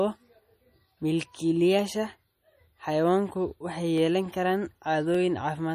Milkiilayaasha xayawaanku waxay yeelan karaan caadooyin caafimaad